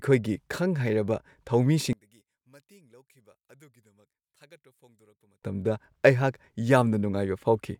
ꯑꯩꯈꯣꯏꯒꯤ ꯈꯪ-ꯍꯩꯔꯕ ꯊꯧꯃꯤꯁꯤꯡꯗꯒꯤ ꯃꯇꯦꯡ ꯂꯧꯈꯤꯕ ꯑꯗꯨꯒꯤꯗꯃꯛ ꯊꯥꯒꯠꯄ ꯐꯣꯡꯗꯣꯔꯛꯄ ꯃꯇꯝꯗ ꯑꯩꯍꯥꯛ ꯌꯥꯝꯅ ꯅꯨꯡꯉꯥꯏꯕ ꯐꯥꯎꯈꯤ ꯫